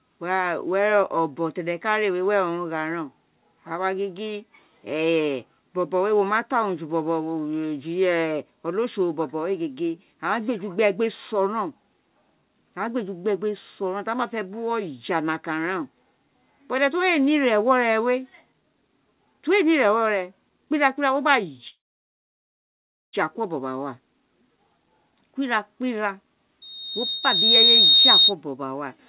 were obon ghab ki ẹnẹ ka ré wé were b gha reno awa gingin bobo wé wo ina ta urun ju bobo ọlọsọwọ bobo wé gege, a wa gbe eju gbere gbeso reno, awa gbé eju gbere gbó sọ ti a gba fe bu uwo ja no kan reu o, but, de ira ti uwo éè ne irẹ ẹwọ rẹ wé, ti wéè ne ire wo re kpi ra kpira wo gba ja kuri obom gbawa kpira kpira wo gba bi ireyé ja kuru obon gba wa